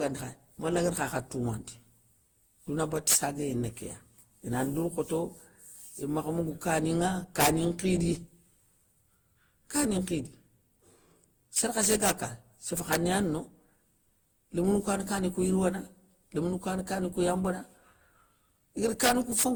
bagandi khay, mallah guér khakha toumandi, douna bate saguéyé ni kéya ina ndourkhoto, imakha moungou kaninŋa, kaninŋe nkhidi, kani nkhidi sér khassé ga ka, séff khané yani no, lémounou kouyani kani kou yirwana, lémounou kou yani kani kou yambana, igar kani kou fonŋe